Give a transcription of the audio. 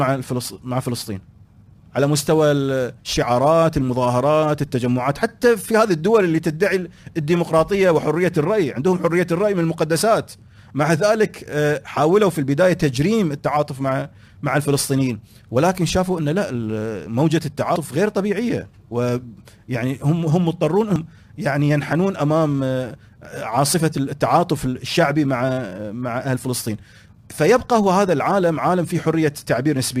مع مع فلسطين على مستوى الشعارات المظاهرات التجمعات حتى في هذه الدول اللي تدعي الديمقراطية وحرية الرأي عندهم حرية الرأي من المقدسات مع ذلك آه، حاولوا في البداية تجريم التعاطف مع مع الفلسطينيين ولكن شافوا ان لا موجة التعاطف غير طبيعية ويعني هم هم مضطرون انهم يعني ينحنون امام آه، عاصفة التعاطف الشعبي مع مع اهل فلسطين فيبقى هو هذا العالم عالم فيه حريه تعبير نسبيا،